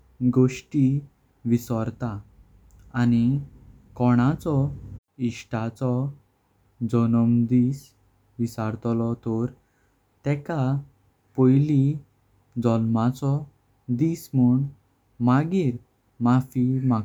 गोंस्ती विसोरता आणि कोणाचो इश्ताचो जूनम दिस। विसरलो तोर तेका पोळी जन्माचो दिस मुन मागीर माफी